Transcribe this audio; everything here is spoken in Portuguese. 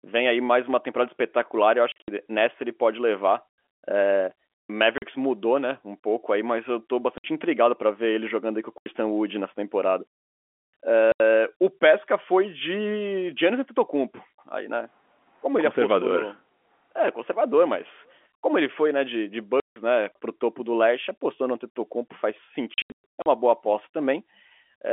vem aí mais uma temporada espetacular. Eu acho que nessa ele pode levar. É... Mavericks mudou, né, um pouco aí, mas eu tô bastante intrigado para ver ele jogando aí com o Christian Wood nessa temporada. É... O Pesca foi de Giannis Antetokounmpo, aí, né? Como ele é conservador. Né? É, conservador, mas como ele foi, né, de, de Bucks, né, pro topo do leste, apostou no Antetokounmpo, faz sentido, é uma boa aposta também.